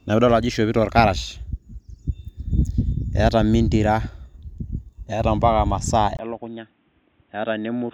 pee idol ajo eishopito irkarash, eeta mintira, eeta mpaka masaa elukunya. eeta ine murt,